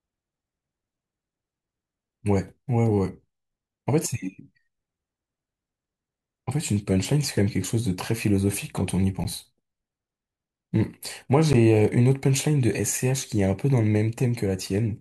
Ouais, ouais, ouais. En fait, c'est, en fait, une punchline, c'est quand même quelque chose de très philosophique quand on y pense. Mm. Moi, j'ai euh, une autre punchline de S C H qui est un peu dans le même thème que la tienne,